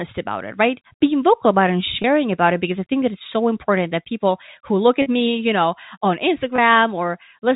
about it, right? Being vocal about it and sharing about it because I think that it's so important that people who look at me, you know, on Instagram or